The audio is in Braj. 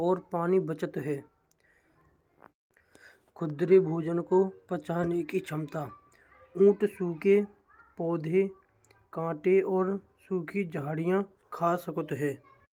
और पानी बचाता है। कुदरी भोजन को पचाने की क्षमता। ऊंट सुखे पौधे कांटे और सुखी झाड़ियों को खा सकते हैं।